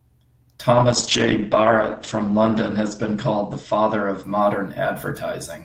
Thomas J. Barratt from London has been called "the father of modern advertising".